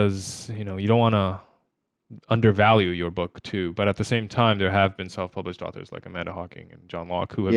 because you know you don't want to undervalue your book too. But at the same time, there have been self-published authors like Amanda Hocking and John Locke who have